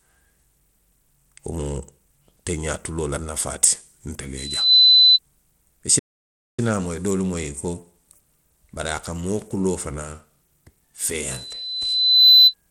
Wo mu teŋ ňaa tuloo la nafaa ti ntelu ye jaŋ. I si naa moyi doolu moyi i ko bari a moo kuloo fanaŋ feeyaandi.